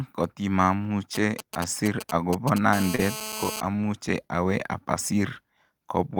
kotimamuche asir agopo nandet ko amuche awe apasir ' kopwatt